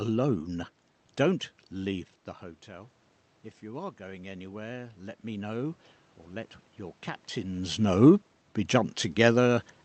alone. Don't leave the hotel. If you are going anywhere, let me know or let your captains know. We jump together